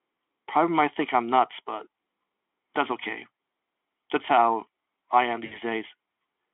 probably might think I'm nuts, but that's okay. That's how I am these days.